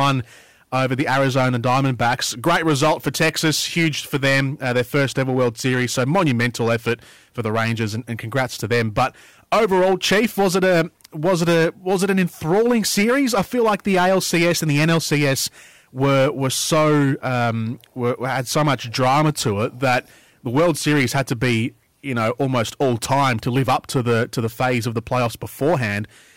1 over the Arizona Diamondbacks. Great result for Texas, huge for them, uh, their first ever World Series. So monumental effort for the Rangers, and, and congrats to them. But overall, Chief, was it a was it a was it an enthralling series? I feel like the ALCS and the NLCS were were so um, were, had so much drama to it that the World Series had to be you know almost all time to live up to the to the phase of the playoffs beforehand.